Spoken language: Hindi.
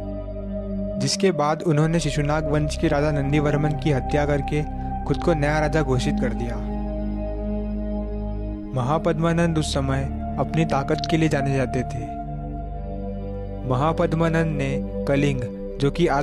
जिसके बाद उन्होंने शिशुनाग वंश के राजा नंदीवर्मन की हत्या करके खुद को नया राजा घोषित कर दिया महापद्मानंद उस समय अपनी ताकत के लिए जाने जाते थे महापद्मानंद ने कलिंग जो कि